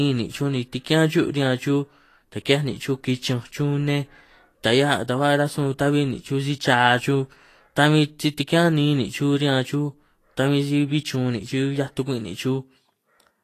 nin' chuj ni tikián chú riñan chuj, taj ki'hiaj nin' chuj kichi'ñanj chuj nej taj 'hiaj ta ba rasun ta'bi nin' chuj si cha chuj ta huin si tikián nni nin' chuj riñan chu ta bin si bin chun nin' chuj 'hiaj tukwi' nin' chuj,